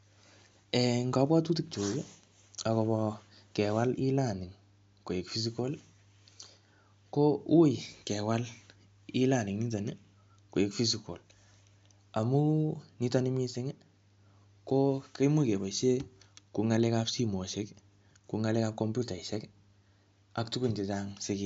Eng kabwatutik chuk, akobo kewal E-learning koek physical, ko ui kewal E-learning nitoni koek physical. Amu nitoni missing, koimuch keboisie kuu ng'alekap simoshek, kuu ng'alekap kompyutaishek ak tugun chechang,